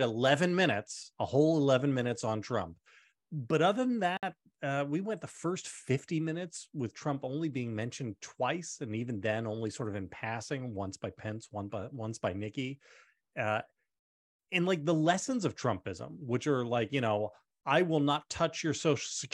11 minutes, a whole 11 minutes on Trump. But other than that, uh, we went the first 50 minutes with Trump only being mentioned twice, and even then only sort of in passing, once by Pence, one by once by Nikki. Uh, and like the lessons of Trumpism, which are like, you know, I will not touch your social